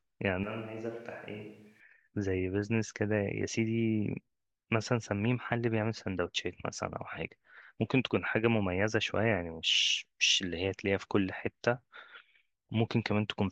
يعني أنا عايز أفتح إيه؟ زي بيزنس كده يا سيدي مثلا سميه محل بيعمل سندوتشات مثلا او حاجه ممكن تكون حاجه مميزه شويه يعني مش مش اللي هي تلاقيها في كل حته ممكن كمان تكون